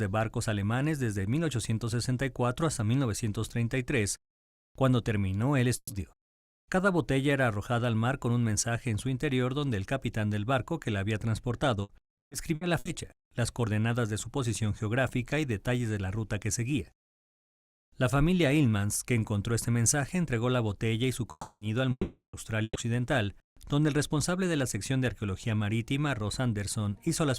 barcos alemanes desde 1864 hasta 1933, cuando terminó el estudio. Cada botella era arrojada al mar con un mensaje en su interior donde el capitán del barco que la había transportado escribía la fecha, las coordenadas de su posición geográfica y detalles de la ruta que seguía. La familia Ilmans que encontró este mensaje, entregó la botella y su contenido al Australia Occidental, donde el responsable de la sección de arqueología marítima, Ross Anderson, hizo las